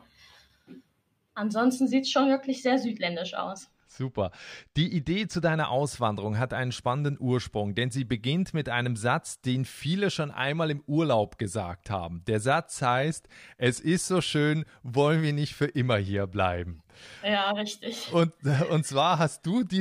Ansonsten sieht es schon wirklich sehr südländisch aus. Super. Die Idee zu deiner Auswanderung hat einen spannenden Ursprung, denn sie beginnt mit einem Satz, den viele schon einmal im Urlaub gesagt haben. Der Satz heißt, es ist so schön, wollen wir nicht für immer hier bleiben. Ja, richtig. Und, und zwar hast du diesen